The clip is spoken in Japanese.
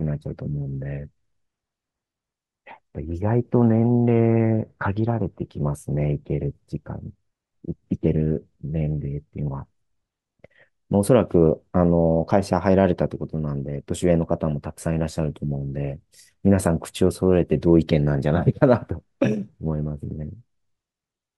なっちゃうと思うんで、意外と年齢限られてきますね、行ける時間、い行ける年齢っていうのは。まあおそらく、あの、会社入られたってことなんで、年上の方もたくさんいらっしゃると思うんで、皆さん口を揃えて同意見なんじゃないかなと 思いますね。